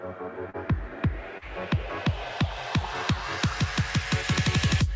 Thank you.